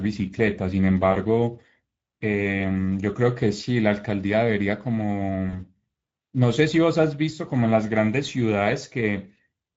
bicicleta. Sin embargo, Em, yo creo que sí, la alcaldía debería como, no sé si vos has visto como en las grandes ciudades que,